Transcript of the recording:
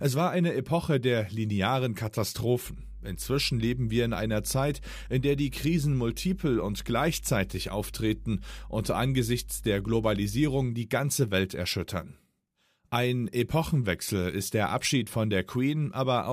Es war eine Epoche der linearen Katastrophen. Inzwischen leben wir in einer Zeit, in der die Krisen multipel und gleichzeitig auftreten und angesichts der Globalisierung die ganze Welt erschüttern. Ein Epochenwechsel ist der Abschied von der Queen, aber